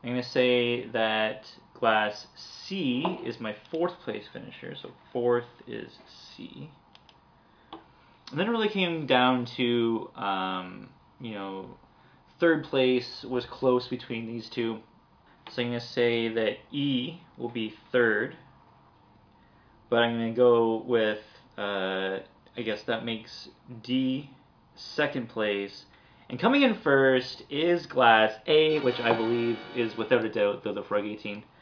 I'm gonna say that glass C is my fourth place finisher. So fourth is C. And then it really came down to, um, you know, third place was close between these two. So I'm going to say that E will be third, but I'm going to go with, uh, I guess that makes D second place. And coming in first is Glass A, which I believe is without a doubt the, the Frog 18.